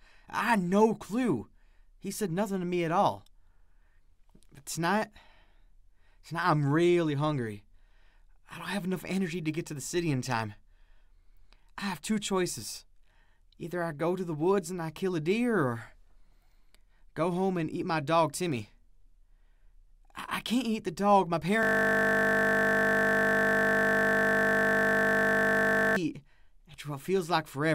I had no clue. He said nothing to me at all. But tonight, tonight I'm really hungry. I don't have enough energy to get to the city in time. I have two choices. Either I go to the woods and I kill a deer, or go home and eat my dog, Timmy. I, I can't eat the dog. My parents eat after what feels like forever.